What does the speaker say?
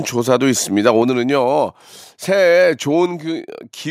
설문조사도 있습니다. 오늘은요, 새해 좋은 기운